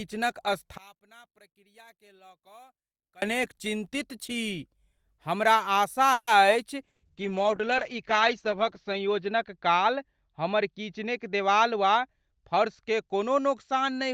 किचनक स्थापना प्रक्रियाकेँ लय कऽ कनेक चिन्तित छी। हमरा आशा अछि कि मॉड्यूलर इकाईसभक संयोजनक काल हमर किचेनक देवाल वा फर्शकेँ कोनो नोकसान नहि